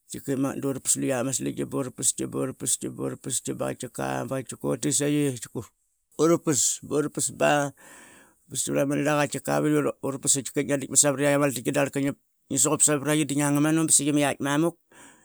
Dip magat durpas luya ma slingi burpaski burpaski baktkika bakatkika utitsaiqi, urpas ba burpaski pra ma niraka urpas katkikei itngia ditmat savriat amaltingi dakarka ngi sukup savraiqi dingiang